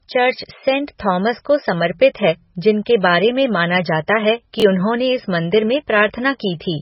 Church saint Thomas को समर्पित है जिनके बारे में माना जाता है कि उन्होंने इस मंदिर में प्रार्थना की थी।